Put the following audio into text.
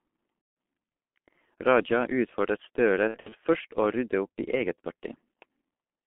Raja utfordret Støre til først å rydde opp i eget parti.